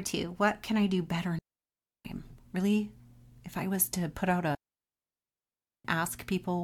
two, what can I do better time? Really, if I was to put out a ask people